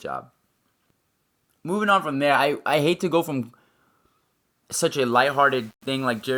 job. Moving on from there, I, I hate to go from such a lighthearted thing like Jerry